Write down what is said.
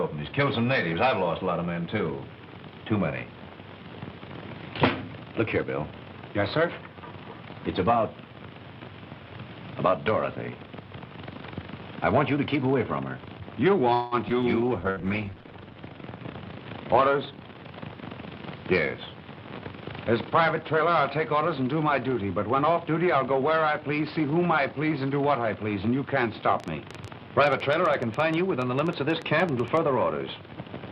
open. He's killed some natives. I've lost a lot of men, too. Too many. Look here, Bill. Yes, sir? It's about... about Dorothy. I want you to keep away from her. You want you... You heard me. Orders? Yes. As private Traylor, I'll take orders and do my duty. But when off duty, I'll go where I please, see whom I please, and do what I please, and you can't stop me. Private Traylor, I can find you within the limits of this camp until further orders.